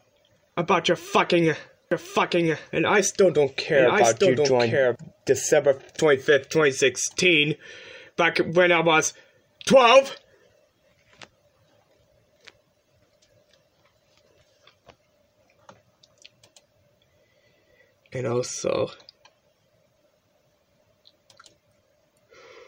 about your fucking. And I still don't care about you joined December 25th, 2016, back when I was 12. And also,